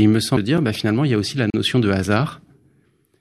me semble dire, bah, finalement, il y a aussi la notion de hasard.